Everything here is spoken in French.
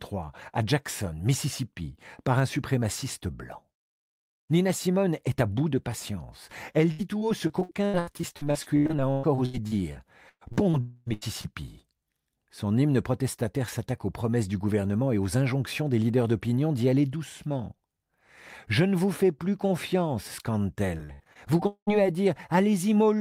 à Jackson, Mississippi, par un suprémaciste blanc. Nina Simone est à bout de patience. Elle dit tout haut ce qu'aucun artiste masculin n'a encore osé dire. Bon Mississippi. Son hymne protestataire s'attaque aux promesses du gouvernement et aux injonctions des leaders d'opinion d'y aller doucement. Je ne vous fais plus confiance, scande Vous continuez à dire Allez-y